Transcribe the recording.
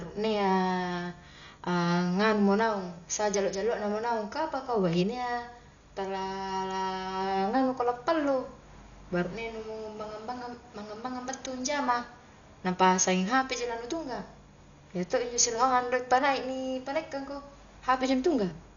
angnganu mo naung, sajallo-jallona mo naung, ka apa kau bahinea tala la nganuko la pallu, baru'nengnu mangngang-mangngang mangngang-mangngang battu anjama, nampa sanging hp ji lanu tungga, iya to injo siloheangang doik panaik ni panaikan ko, hp ji nu tungga.